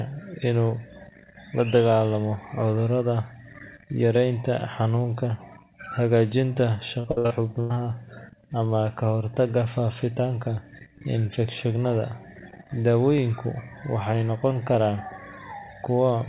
inuu la dagaallamo cudurrada, yareeyo xanuunka, hagaajiyo shaqada xubnaha, ama ka hortago faafitaanka infekshannada. Daawooyinku waxay noqon karaan kuwo